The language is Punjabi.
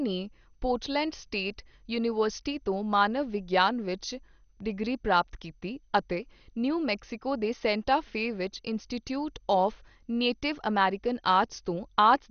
ਨੇ ਪੋਰਟਲੈਂਡ ਸਟੇਟ ਯੂਨੀਵਰਸਿਟੀ ਤੋਂ ਮਾਨਵ ਵਿਗਿਆਨ ਵਿੱਚ ਡਿਗਰੀ ਪ੍ਰਾਪਤ ਕੀਤੀ ਅਤੇ ਨਿਊ ਮੈਕਸੀਕੋ ਦੇ ਸੈਂਟਾ ਫੇ ਵਿੱਚ Institute of Native American Arts ਤੋਂ ਆਰਟਸ